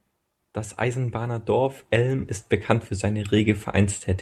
Das „Eisenbahner-Dorf“ Elm ist bekannt für seine rege Vereinstätigkeit.